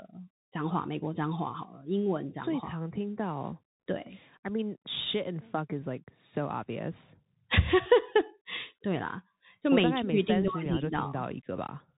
脏话，美国脏话好了，英文脏话最常听到。对，I mean shit and fuck is like so obvious。对啦，就每每三十秒就听到一个吧。